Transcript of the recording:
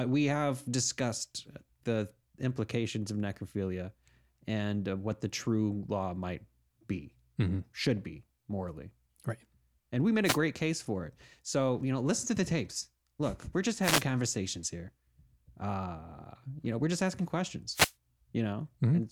we have discussed the implications of necrophilia and uh, what the true law might be, mm-hmm. should be morally, right? And we made a great case for it. So you know, listen to the tapes. Look, we're just having conversations here. Uh, you know, we're just asking questions. You know, mm-hmm. and